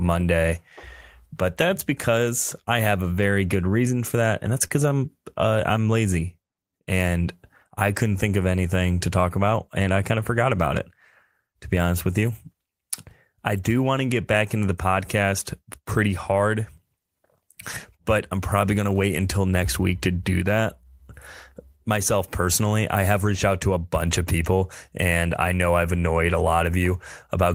Monday. But that's because I have a very good reason for that, and that's because I'm uh, I'm lazy, and I couldn't think of anything to talk about, and I kind of forgot about it. To be honest with you, I do want to get back into the podcast pretty hard, but I'm probably going to wait until next week to do that myself personally, I have reached out to a bunch of people and I know I've annoyed a lot of you about